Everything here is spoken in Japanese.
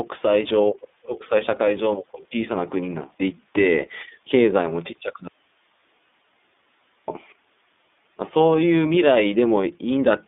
国際上、国際社会上も小さな国になっていって、経済もちっちゃくなまあそういう未来でもいいんだっ